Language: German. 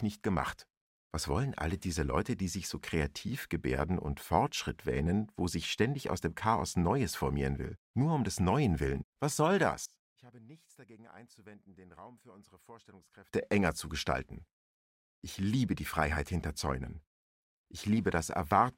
nicht gemacht. Was wollen alle diese Leute, die sich so kreativ gebärden und Fortschritt wähnen, wo sich ständig aus dem Chaos Neues formieren will? Nur um des Neuen willen. Was soll das? Ich habe nichts dagegen einzuwenden, den Raum für unsere Vorstellungskräfte enger zu gestalten. Ich liebe die Freiheit hinter Zäunen. Ich liebe das Erwartbare,